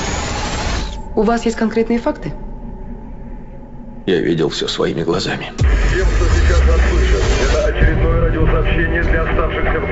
У вас есть конкретные факты? Я видел все своими глазами. Тем, кто сейчас нас слышит, это очередное радиосообщение для оставшихся в